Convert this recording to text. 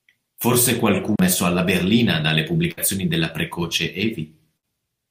Forse qualcuno messo alla berlina dalle pubblicazioni della precoce Evi?